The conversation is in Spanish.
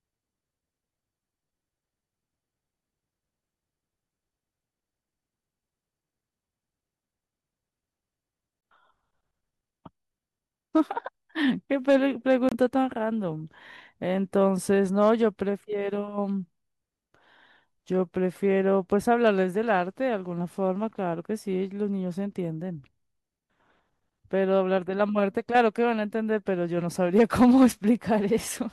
Qué peli- pregunta tan random. Entonces, no, yo prefiero. Yo prefiero, pues, hablarles del arte de alguna forma, claro que sí, los niños entienden. Pero hablar de la muerte, claro que van a entender, pero yo no sabría cómo explicar eso.